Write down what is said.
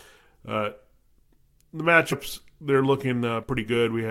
uh, the matchups they're looking uh, pretty good. We